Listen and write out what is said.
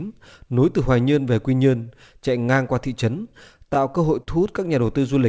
nối từ Hoài Nhơn về Quy Nhơn, chạy ngang qua thị trấn, tạo cơ hội thu hút các nhà đầu tư du lịch.